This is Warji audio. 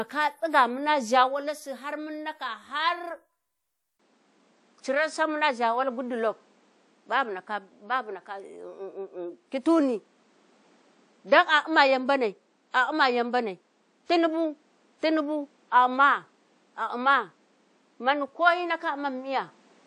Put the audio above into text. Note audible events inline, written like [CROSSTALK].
ndaka tsiga muna ʒha walasi, har mun ndaka har ciran san muna ʒha walasi, har mun ndaka har ciran san muna ʒha wal Goodluck ba bu ndaka babu ndaka u'mum kituni, dan ai u'ma yan mbnai ai u'ma yan mbanai, Tunibu Tunibu a u'ma a u'ma, mani Ko hyi ndaka u'ma mu miya [NOISE]